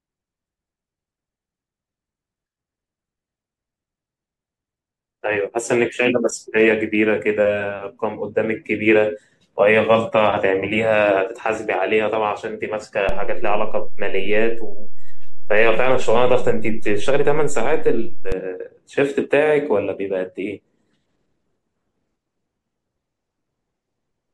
ايوه حاسه انك شايله مسؤوليه كبيره كده ارقام قدامك كبيره واي غلطه هتعمليها هتتحاسبي عليها طبعا عشان انت ماسكه حاجات ليها علاقه بماليات و... فهي فعلا شغلانه ضغط انت بتشتغلي 8 ساعات ال- الشيفت بتاعك ولا بيبقى قد ايه